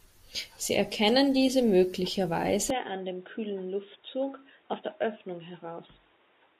Sie erkennen diese möglicherweise an dem kühlen Luftzug aus der Öffnung heraus.